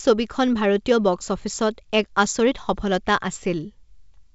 ছবিখন ভাৰতীয় বক্স অফিচত এক আচৰিত সফলতা আছিল।